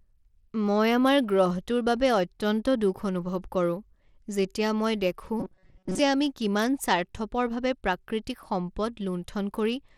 মই আমাৰ গ্ৰহটোৰ বাবে অত্যন্ত দুখ অনুভৱ কৰোঁ যেতিয়া মই দেখোঁ যে আমি কিমান স্বাৰ্থপৰভাৱে প্ৰাকৃতিক সম্পদ লুণ্ঠন কৰি